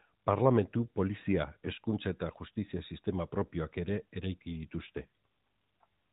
Parlementu, polizia, hezkuntza eta justizia sistema propioak ere eraiki dituzte.